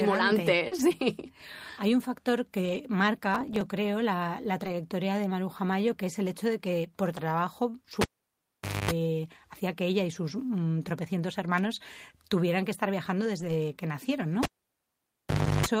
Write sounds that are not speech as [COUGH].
estimulante. Sí. [LAUGHS] Hay un factor que marca, yo creo, la, trayectoria de Maruja Mayo, que es el hecho de que por trabajo su eh, hacía que ella y sus mm, tropecientos hermanos tuvieran que estar viajando desde que nacieron, ¿no? eso